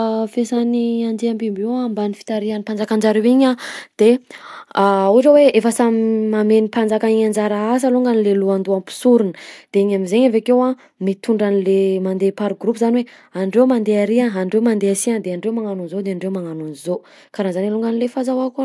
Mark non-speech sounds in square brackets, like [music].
fiasan'ny andiam-biby io a ambany fitarihan'ny mpanjakan'jareo igny a de [hesitation] ohatra hoe efa samy namen'ny mpanjaka igny anjara asa alongany le lohandohan'ny mpisorona, de igny amin'izaigny avy akeo a mitondra an'le mandeha par groupe zany hoe: andreo mandeha ary a, andreo mandeha asy a de andreo magnano an'zao, de ndreo magnano an'zao. Karaha zany alongany le fahazahoako